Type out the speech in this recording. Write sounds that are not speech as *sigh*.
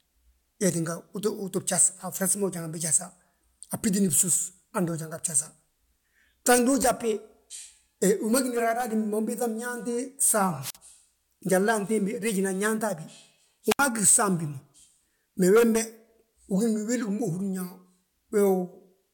wee tinga, uu tti bjas a frasa ma ujanga bijasa, a bbinibsús, hande ujanga bjasa. Bta ndu ujasbi, *noise* he wi ma gíni raaraadim bi ma, unbiiŧa myaanti gsaam, njalna antimbi riijina nyaanta a bi, wi maa gí gsaambi ma. Mee wembe, ugí ngi wili wi ma húrin yaa wee wi